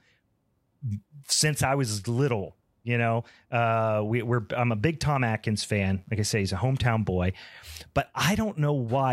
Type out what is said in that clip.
since I was little. You know, uh, we, are I'm a big Tom Atkins fan. Like I say, he's a hometown boy, but I don't know why